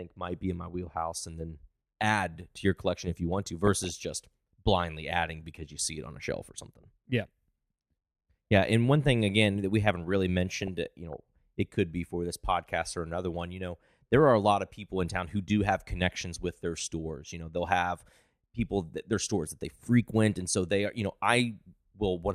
think might be in my wheelhouse and then add to your collection if you want to versus just blindly adding because you see it on a shelf or something. Yeah. Yeah, and one thing again that we haven't really mentioned, you know, it could be for this podcast or another one, you know, there are a lot of people in town who do have connections with their stores. You know, they'll have people that their stores that they frequent and so they are, you know, I will